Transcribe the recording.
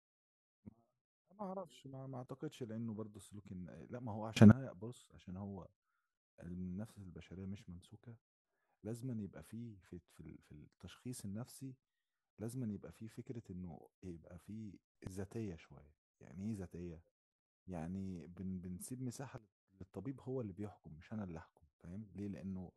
ما اعرفش ما, ما اعتقدش لانه برضه سلوك الن... لا ما هو عشان هي بص عشان هو النفس البشريه مش ممسوكه لازما يبقى فيه في في ال- في التشخيص النفسي لازما يبقى فيه فكره انه يبقى فيه ذاتيه شويه يعني ايه ذاتيه يعني بن بنسيب مساحه لل- للطبيب هو اللي بيحكم مش انا اللي احكم فاهم ليه لانه